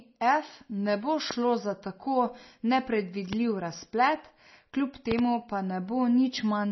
F ne bo šlo za tako nepredvidljiv razplet, kljub temu pa ne bo nič manj